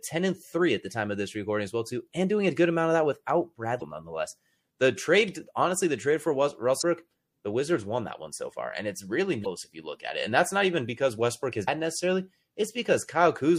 10 and 3 at the time of this recording as well too, and doing a good amount of that without Bradley nonetheless. The trade, honestly, the trade for Russell Westbrook, the Wizards won that one so far, and it's really close if you look at it. And that's not even because Westbrook has bad necessarily. It's because Kyle